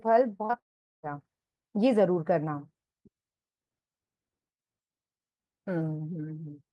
फल बहुत आएगा ये जरूर करना हम्म हम्म हम्म,